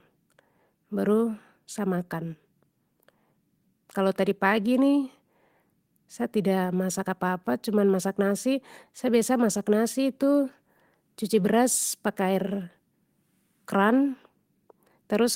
baru sa makan. Kalo tadi pagi ni, sa tida masak apa apa cuman masak nasi sa biasa masak nasi tu, cuci beras pake air keran, terus